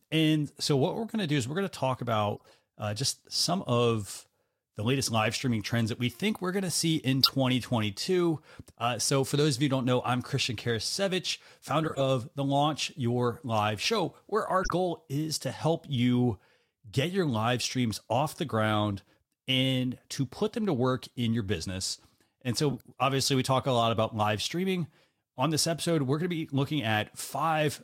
And so, what we're going to do is we're going to talk about uh, just some of the latest live streaming trends that we think we're going to see in 2022. Uh, so, for those of you who don't know, I'm Christian Karasiewicz, founder of the Launch Your Live show, where our goal is to help you get your live streams off the ground and to put them to work in your business. And so, obviously, we talk a lot about live streaming. On this episode, we're going to be looking at five